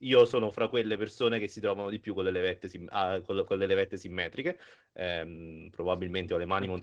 Io sono fra quelle persone che si trovano di più con le levette, sim- ah, con, con le levette simmetriche, ehm, probabilmente ho le mani montate